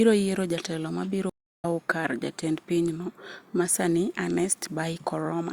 biro yiero jatelo ma biro kawo kar jatend pinyno ma sani Ernest Bai Koroma